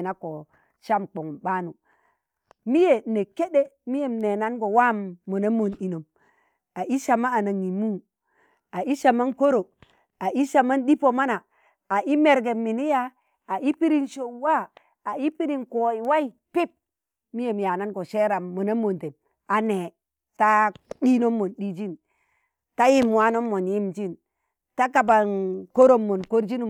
nẹnakko sam koṇ ɓaanu. miye ne keɗe miyem nenango waam mona mon inom, a isama anangimu, a'i sama koro, a'i sama ɗi pomana, a i̱ mergem mini ya a i pidin sọọb waa, a'i pidim koi wai, pip miyem yanango sẹẹram ma na mondem a nee ta ɗinom mon ɗiizin, ta yim waanom mon yimjin, ta kaban korom mon korssinum,